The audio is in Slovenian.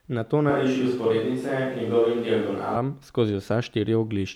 Nato nariši vzporednice njegovim diagonalam skozi vsa štiri oglišča.